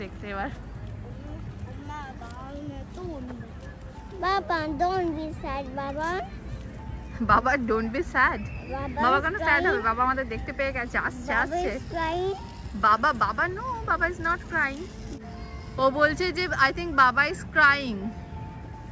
দেখতে এবার বি বাবা বি স্যাড বাবা কেন হবে বাবা আমাদের দেখতে পেয়ে গেছে আসছে আসছে বাবা বাবা নো বাবা ইজ নট ও বলছে যে আই বাবা ইজ